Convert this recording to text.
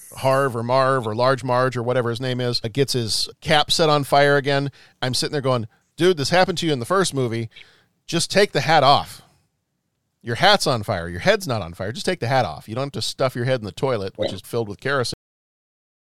Harv or Marv or Large Marge or whatever his name is uh, gets his cap set on fire again, I'm sitting there going, "Dude, this happened to you in the first movie. Just take the hat off. Your hat's on fire. Your head's not on fire. Just take the hat off. You don't have to stuff your head in the toilet, which is filled with kerosene,